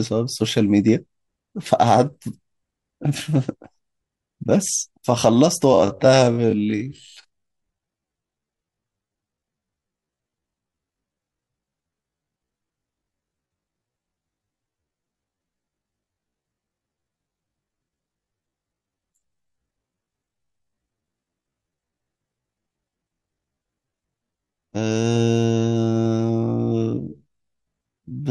بسبب السوشيال ميديا فقعدت بس فخلصت وقتها بالليل أه